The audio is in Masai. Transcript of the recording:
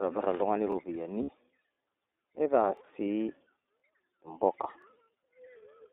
Neitobir ltung`ani irropiyiani neita sii mpuka